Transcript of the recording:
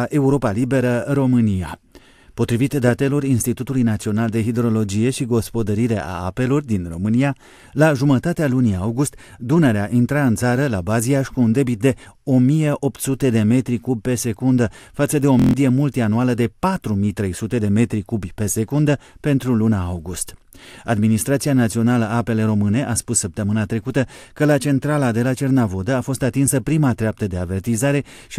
Europa Liberă România. Potrivit datelor Institutului Național de Hidrologie și Gospodărire a Apelor din România, la jumătatea lunii august, Dunărea intra în țară la Baziaș cu un debit de 1800 de metri cubi pe secundă, față de o medie multianuală de 4300 de metri cubi pe secundă pentru luna august. Administrația Națională a Apele Române a spus săptămâna trecută că la centrala de la Cernavodă a fost atinsă prima treaptă de avertizare și